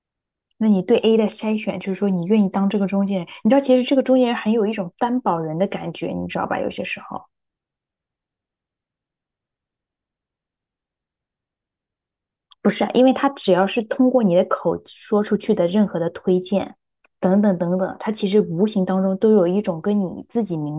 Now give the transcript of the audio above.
那你对 A 的筛选，就是说你愿意当这个中间人，你知道，其实这个中间人很有一种担保人的感觉，你知道吧？有些时候不是啊因为他只要是通过你的口说出去的任何的推荐，等等等等，他其实无形当中都有一种跟你自己名